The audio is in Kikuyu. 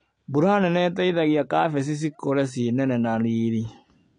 Mbura nene ĩteithagia kabeci cikũre cinene na riri.